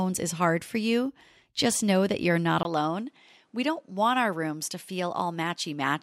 is hard for you, just know that you're not alone. We don't want our rooms to feel all matchy